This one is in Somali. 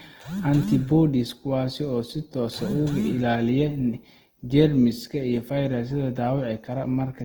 antibodies kuwaas oo si toos ah uga ilaaliya neefka jeermiska iyo fayrasyada dhaawici kara marka